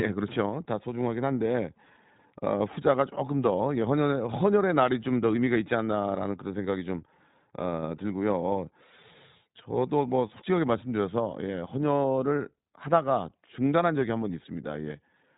예, 그렇죠. 다 소중하긴 한데, 어, 후자가 조금 더 예, 헌혈의, 헌혈의 날이 좀 더 의미가 있지 않나라는 그런 생각이 좀 어, 들고요. 저도 뭐 솔직하게 말씀드려서 예, 헌혈을 하다가 중단한 적이 한 번 있습니다. 예.